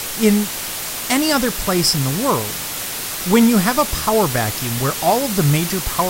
in any other place in the world. When you have a power vacuum where all of the major power